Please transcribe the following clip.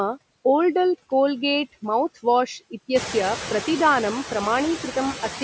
ओल्डल् Colgate mouthwash इत्यस्य प्रतिदानं प्रमाणीकृतम् अस्ति